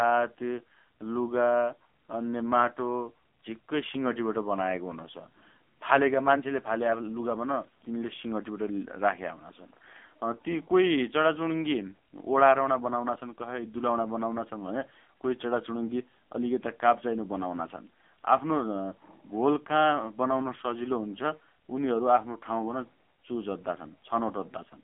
लुगा, अन्य माटो झिक्कै सिँगटीबट बनाएको हुनो छ । फालेका मान्छेले फाल्या लुगापन तिन्ले सिँगटेर राख्या हुना छन् । ती कोइ चणाचुणुङ्गी ओढारम्णा बनाउना छन् । कसै दुलाम्णा बनाउना छन् भने कोइ चणाचुणुङ्गी अलिकता काप्चाइनो बनाउना छन् । आफ्नो घोल काँ बनाउन सजिलो हुन्छ उनीहरू आफ्नो चुज अद्दा छन् । छनोट अद्दा छन् ।